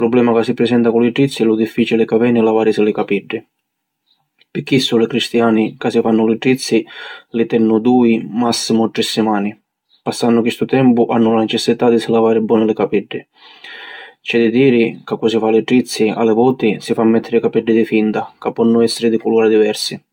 problema ca si prisenta cu li trizzi è lu diffìcili ca veni, lavàrisi li capiddi. Pi chissu li cristiani ca si fannu li trizzi, li tennu dui, màssimu tri simani. Passannu chistu tempu, hannu la necessità di si lavari boni li capiddi. C’è di diri ca cu’ si fa li trizzi, a li voti, si fa mèttiri capiddi di finta ca ponnu èssiri di culura diversi.